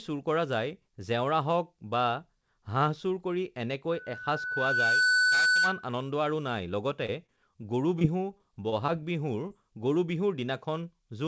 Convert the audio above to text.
চুৰ কৰা যায় জেওৰা হওক বা হাঁহ চুৰ কৰি এনেকৈ এসাঁজ খোৱা যায় তাৰ সমান আনন্দ আৰু নাই লগতে গৰু বিহু বহাগ বিহুৰ গৰু বিহুৰ দিনাখন